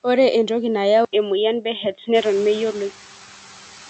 Ore entoki nayau emoyian Behets neton meyioloi.